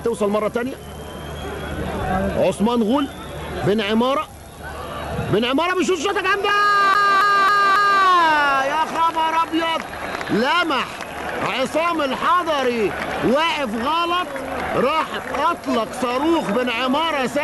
توصل مره ثانيه عثمان غول بن عماره بن عماره بيشوط شوطه جامده يا خبر ابيض لمح عصام الحضري واقف غلط راح اطلق صاروخ بن عماره